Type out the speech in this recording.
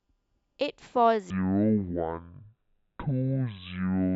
eight four zero one two zero